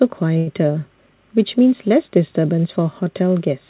quieter which means less disturbance for hotel guests